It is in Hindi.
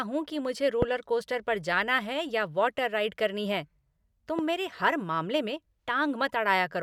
हूँ कि मुझे रोलरकोस्टर पर जाना है या वॉटर राइड करनी है। तुम मेरे हर मामले में टांग मत अड़ाया